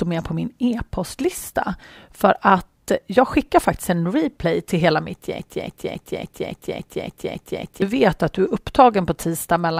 med på min e-postlista för att eh, jag skickar faktiskt en replay till hela mitt gäng. du vet att du är upptagen på tisdag mellan